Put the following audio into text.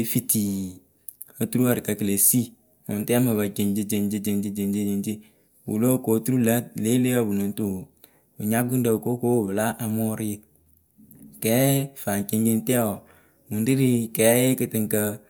yee fitiii oturu ǝrɨkǝ kɨ le sii, ŋʊŋtɛɛ ŋ mɨ pǝ jeŋce jeŋce jeŋce jeŋceŋ, jeŋce, wɨ lóo ku oturu lǝ̌ lě eleepǝ pɨ lɨŋ tɨ pɨ nya gʊŋrǝ pɨ ko pɨ ko wo pɨla amɔɔrɩyǝ. Kɛɛfaŋceŋceŋtǝǝ wɔɔ ŋwɨ ŋ rii rɨ kɛɛye kɨtɨŋkǝ